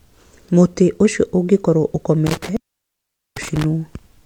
Mũtĩ ũcio ũngĩkorũo ũkomete, ũcinwo.